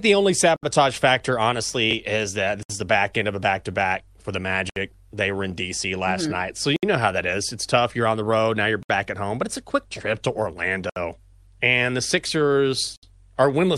the only sabotage factor, honestly, is that this is the back end of a back to back for the Magic. They were in DC last mm-hmm. night. So you know how that is. It's tough. You're on the road. Now you're back at home, but it's a quick trip to Orlando. And the Sixers are winless